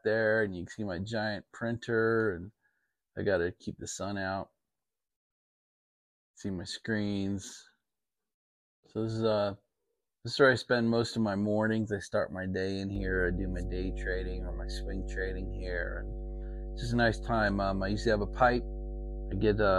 there, and you can see my giant printer, and I got to keep the sun out. See my screens. So this is uh this is where I spend most of my mornings. I start my day in here. I do my day trading or my swing trading here, and just a nice time. Um, I used to have a pipe. I get